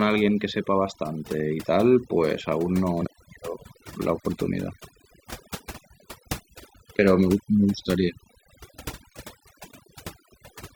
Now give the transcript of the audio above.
alguien que sepa bastante y tal, pues aún no he tenido la oportunidad. Pero me, me gustaría.